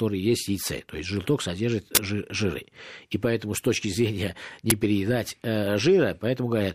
которые есть в яйце. То есть желток содержит жиры. И поэтому с точки зрения не переедать э, жира, поэтому говорят,